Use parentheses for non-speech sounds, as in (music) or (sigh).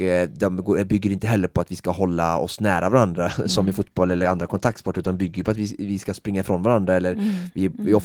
eh, de bygger inte heller på att vi ska hålla oss nära varandra mm. (laughs) som i mm. fotboll eller andra kontaktsporter utan bygger på att vi, ska springa ifrån varandra eller mm. vi, vi, mm.